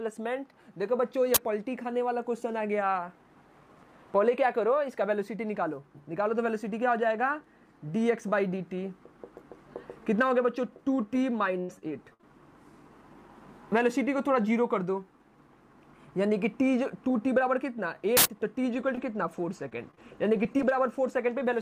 displacement देखो बच्चों ये पल्टी खाने वाला क्वेश्चन आ गया पहले क्या करो इसका वेलोसिटी निकालो निकालो तो वेलोसिटी क्या हो जाएगा D x by D T कितना हो गया बच्चों two T minus eight velocity को थोड़ा जीरो कर दो यानी कि टी जो टू टी बराबर कितना एट तो टी इक्वल टू कितना फोर सेकेंड यानी कि टी बराबर फोर सेकेंड पे